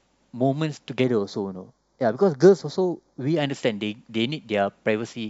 moments together also you know ya because girls also we understand they they need their privacy